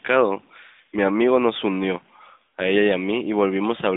indicado, mi amigo nos unió, a ella y a mí, y volvimos a